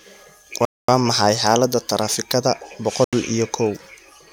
Waa maxay xaaladda taraafikada boqol iyo kow?